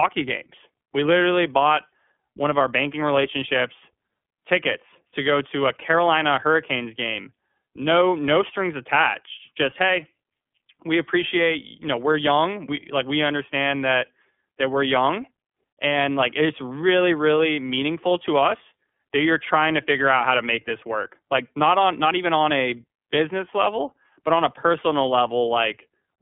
hockey games. We literally bought one of our banking relationships tickets to go to a Carolina Hurricanes game. No, no strings attached. Just hey, we appreciate, you know, we're young. We like we understand that that we're young and like it's really, really meaningful to us that you're trying to figure out how to make this work. Like not on not even on a business level, but on a personal level, like